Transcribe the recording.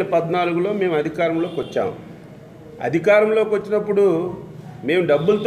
పద్నాలుగులో మేము అధికారంలోకి వచ్చాము అధికారంలోకి వచ్చినప్పుడు మేము డబ్బులతో